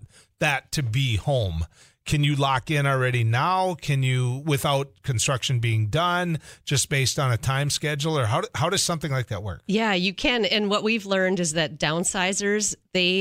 that to be home? Can you lock in already now? Can you, without construction being done, just based on a time schedule? Or how, how does something like that work? Yeah, you can. And what we've learned is that downsizers, they